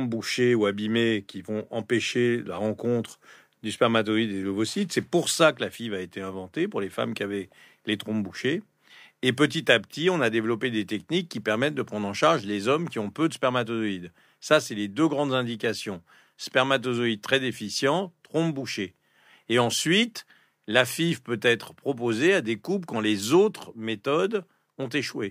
bouchées ou abîmées qui vont empêcher la rencontre du spermatozoïde et de l'ovocyte. C'est pour ça que la FIV a été inventée, pour les femmes qui avaient les trompes bouchées. Et petit à petit, on a développé des techniques qui permettent de prendre en charge les hommes qui ont peu de spermatozoïdes. Ça, c'est les deux grandes indications. Spermatozoïdes très déficients, trompes bouchées. Et ensuite, la FIV peut être proposée à des couples quand les autres méthodes ont échoué